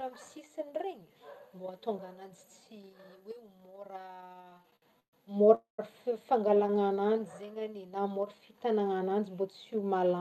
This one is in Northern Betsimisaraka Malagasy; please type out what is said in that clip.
amin'ny sisiny regny, mbô ahatonga agnanjy tsy hoe ho môra- môra fangalagna agnanjy zaignany e na môra fitagnagna agnanjy mbô tsy ho